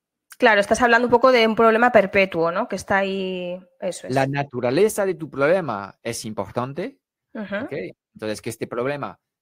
Claro, estás hablando un poco de un problema perpetuo, ¿no? Que está ahí. Eso es. La naturaleza de tu problema es importante. Entonces, que este problema